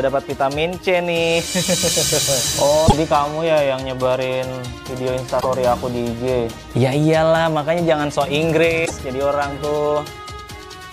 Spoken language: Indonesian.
dapat vitamin C nih. oh, jadi kamu ya yang nyebarin video instastory aku di IG? Ya iyalah, makanya jangan so Inggris. Jadi orang tuh